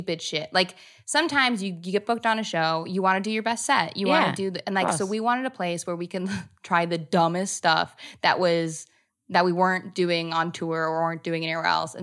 shit. Like sometimes you, you get booked on a show, you want to do your best set. You yeah, want to do the, and like so we wanted a place where we can try the dumbest stuff that was that we weren't doing on tour or weren't doing anywhere else. And